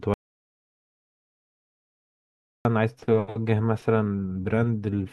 توجه مثلا عايز توجه مثلا براند لفئة